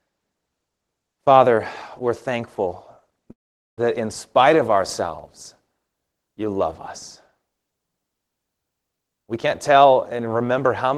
Father, we're thankful that in spite of ourselves, you love us. We can't tell and remember how